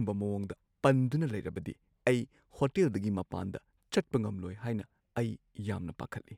ꯃꯑꯣꯡꯗ ꯄꯟꯗꯨꯅ ꯂꯩꯔꯕꯗꯤ ꯑꯩ ꯍꯣꯇꯦꯜꯗꯒꯤ ꯃꯄꯥꯟꯗ ꯆꯠꯄ ꯉꯝꯂꯣꯏ ꯍꯥꯏꯅ ꯑꯩ ꯌꯥꯝꯅ ꯄꯥꯈꯠꯂꯤ꯫